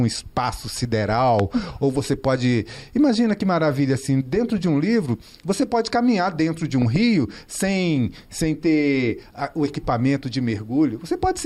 espaço sideral, ou você pode Imagina que maravilha assim, dentro de um livro, você pode caminhar dentro de um rio sem, sem ter a, o equipamento de mergulho. Você pode